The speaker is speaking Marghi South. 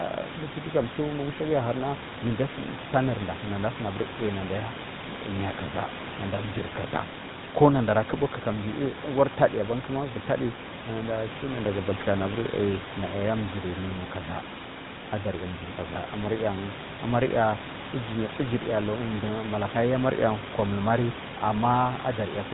buchi dugu amtu musha guyi asunuri sutanur da kumgi asuni abur marghi nada mjiri kaza mandara kaza kubu kakamji nadara ara suni ko iviri tadi naya ya mjiri kaza adarya mjiri kaza amarya mjiri ijunya laguku mjigu ayaba abarya ama adayi